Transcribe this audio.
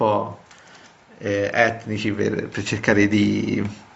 po' eh, etnici per, per cercare di,